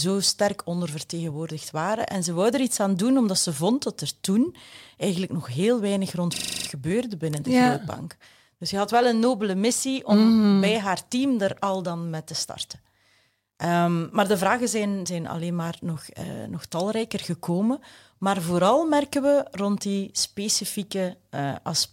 zo sterk ondervertegenwoordigd waren. En ze wou er iets aan doen, omdat ze vond dat er toen eigenlijk nog heel weinig rond gebeurde binnen de grootbank. Dus je had wel een nobele missie om mhm. bij haar team er al dan met te starten. Ehm, maar de vragen zijn, zijn alleen maar nog, eh, nog talrijker gekomen. Maar vooral merken we rond die specifieke eh, aspecten,